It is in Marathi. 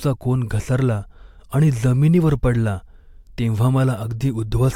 कोन घसरला आणि जमिनीवर पडला तेव्हा मला अगदी उद्ध्वस्त